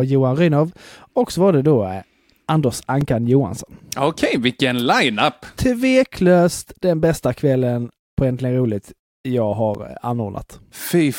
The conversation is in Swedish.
mm. Johan Rynov och så var det då Anders Ankan Johansson. Okej, okay, vilken line-up! Tveklöst den bästa kvällen på Äntligen Roligt jag har anordnat. Fy